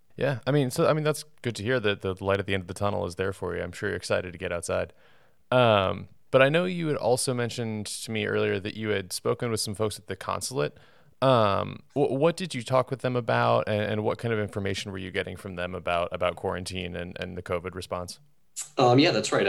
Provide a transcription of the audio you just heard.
yeah, I mean, so I mean that's good to hear that the light at the end of the tunnel is there for you. I'm sure you're excited to get outside. Um, but I know you had also mentioned to me earlier that you had spoken with some folks at the consulate. Um, w- what did you talk with them about, and, and, what kind of information were you getting from them about about quarantine and, and the COVID response? Um, yeah, that's right.